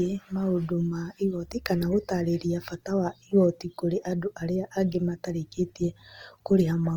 maũndũ ma igoti kana gũtarĩria bata wa igoti kũrĩ andũ arĩa angĩ matarĩkĩtie kũrĩha